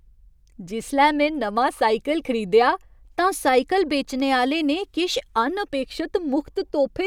जिसलै में नमां साइकल खरीदेआ तां साइकल बेचने आह्‌ले ने किश अनअपेक्षत मुख्त तोह्फे